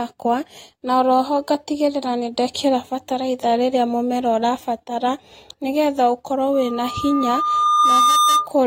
yakwa na oroho ngatigirĩra nĩndekĩra bataraitha rĩrĩa mũmera ũrabatara nĩgetha ũkorwo wĩna hinya na ũhote